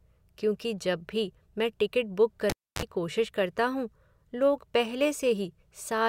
क्योंकि जब भी मैं टिकट बुक करने की कोशिश करता हूँ, लोग पहले से ही